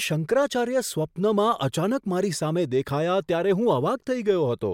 શંકરાચાર્ય સ્વપ્નમાં અચાનક મારી સામે દેખાયા ત્યારે હું અવાક થઈ ગયો હતો.